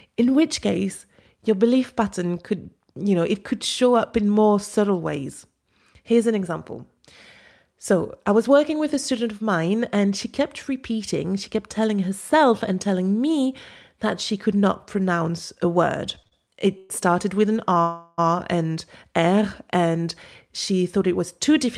in which case, your belief pattern could, you know, it could show up in more subtle ways. Here's an example. So, I was working with a student of mine, and she kept repeating, she kept telling herself and telling me that she could not pronounce a word. It started with an R and R, and she thought it was too